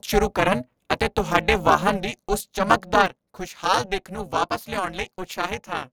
ਸ਼ੁਰੂ ਕਰਨ ਅਤੇ ਤੁਹਾਡੇ ਵਾਹਨ ਦੀ ਉਸ ਚਮਕਦਾਰ, ਖੁਸ਼ਹਾਲ ਦਿੱਖ ਨੂੰ ਵਾਪਸ ਲਿਆਉਣ ਲਈ ਉਤਸ਼ਾਹਿਤ ਹਾਂ!